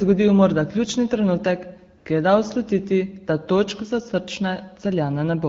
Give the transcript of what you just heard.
zgodil morda ključni trenutek, ki je dal slutiti, da točk za srčne Celjane ne